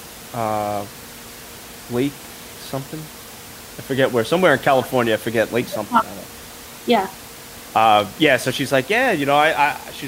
uh, Lake something. I forget where. Somewhere in California. I forget Lake something. Yeah. Uh, yeah. So she's like, "Yeah, you know, I, I." She's